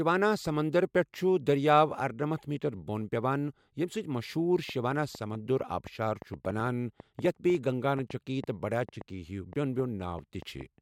شیواناسمندر پٮ۪ٹھ چھُ دٔریاو ارَنَمنتھ میٖٹر بۄن پٮ۪وان، ییٚمہِ سۭتہِ مٔشہوٗر شیواناسمودرا آبشار چھُ بنان یتھ بییہ گگنا چٗکی تہٕ بڈا چٗکی ہی بیو٘ن بیو٘ن ناو تہِ چھِ ۔